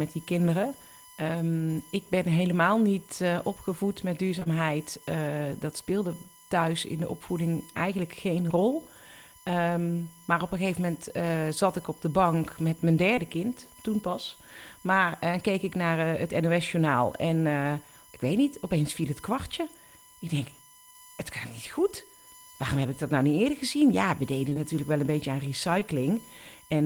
met die kinderen. Ehm, ik ben helemaal niet eh, opgevoed met duurzaamheid. Eh, dat speelde thuis in de opvoeding eigenlijk geen rol. Ehm, maar op een gegeven moment eh, zat ik op de bank met mijn derde kind, toen pas. Maar keek ik naar het NOS-journaal en ik weet niet, opeens viel het kwartje. Ik denk, het gaat niet goed waarom heb ik dat nou niet eerder gezien? Ja, we deden natuurlijk wel een beetje aan recycling. En